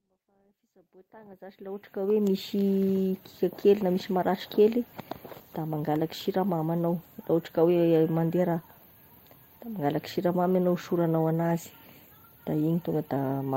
Fomba fisaboa tagna zashy la ohatry ka hoe misy kika kely na misy maratry kely, da mangalaky siramamy anao, la ohatry ka hoe mandeha rà, mangalaky siramamy anao osoranao anazy, da igny tonga da